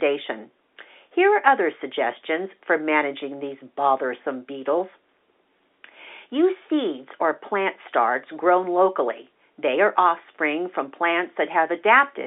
predation. Here are other suggestions for managing these bothersome beetles. Use seeds or plant starts grown locally. They are offspring from plants that have adapted